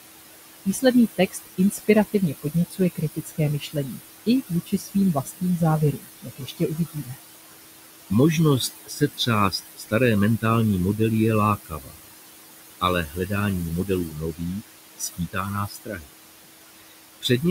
Výsledný text inspirativně podněcuje kritické myšlení i vůči svým vlastním závěrům, jak ještě uvidíme. Možnost setřást staré mentální modely je lákavá, ale hledání modelů nových skýtá nástrahy. Předně